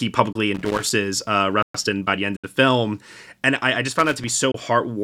publicly endorses uh, Rustin by the end the film. And I, I just found that to be so heartwarming